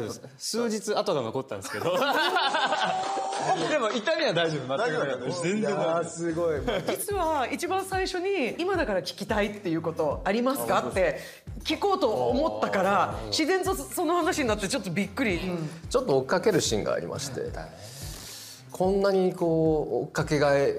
て数日後が残ったんですけど でも痛みは大丈夫大丈夫全然すごい実は一番最初に今だから聞きたいっていうことありますかって聞こうと思ったから自然とその話になってちょっとびっくり、ちょっと追っかけるシーンがありまして、こんなにこう追っかけがえ